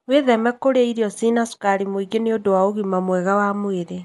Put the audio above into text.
Wĩtheme kũrĩa irio cĩĩna cukari mũingĩ nĩ ũndũ wa ũgima mwega wa mwĩrĩ.